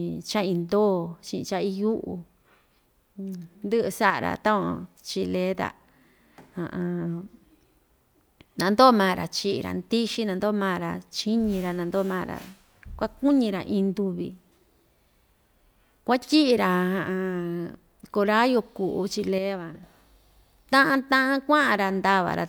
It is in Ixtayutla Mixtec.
cha‑indoo chi'in cha‑iyu'u ndɨ'ɨ sa'a‑ra takuan chi'in lee ta na‑ndoo maa‑ra chi'i‑ra ndixi na‑ndoo maa‑ra chíñi‑ra na‑ndoo maa‑ra kuakuñi‑ra iin nduvi, kuatyi'i‑ra kora yo'o ku'u chii lee van ta'an ta'an kua'an‑ra ndava‑ra